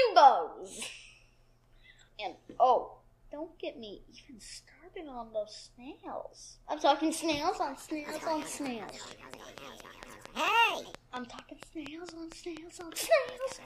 rainbows. and oh, don't get me even started on those snails. I'm talking snails on snails on snails. Hey! I'm talking snails on snails on snails. Say Say